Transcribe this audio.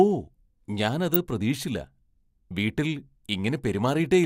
ഞാൻ അത് പ്രതീക്ഷിച്ചില്ല. വീട്ടിൽ ഇങ്ങനെ പെരുമാറിയിട്ടേയില്ല